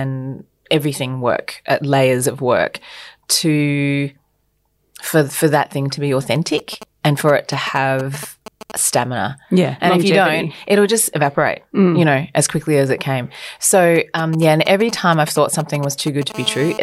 and everything work at uh, layers of work to for for that thing to be authentic and for it to have stamina. Yeah. And longevity. if you don't, it'll just evaporate, mm. you know, as quickly as it came. So, um, yeah. And every time I've thought something was too good to be true,